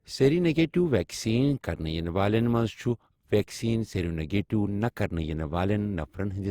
seronegative vaccine كرنہٕ یِنہٕ والٮ۪ن مَنٛز چُھ ویکسیٖن سیرونٮ۪گیٹیو نہٕ كرنہٕ یِنہٕ والین نَفرَن ہِنٛدِس